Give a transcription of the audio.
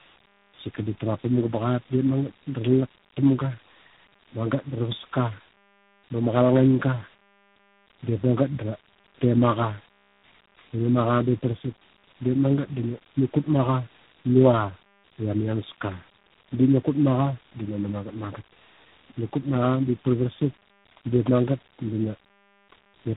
Sika dip tarapamga ba qatip magat da rarllak tamga magat da ra vaska ba ma qalangainga. Diip magat da remaqa, ta mimaqa ba ip parlsat. Diip magat da ngia kut ma qa i ama iameska dii ngi kutma qa dii nani magat. Magat ngi kut ma qa ba ip parlvarlsat. Diip magat da ngia